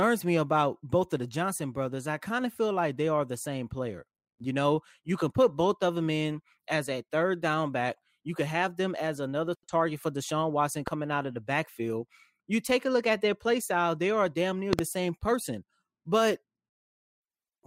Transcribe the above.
me about both of the Johnson brothers, I kind of feel like they are the same player. You know, you can put both of them in as a third down back. You could have them as another target for Deshaun Watson coming out of the backfield. You take a look at their play style, they are damn near the same person. But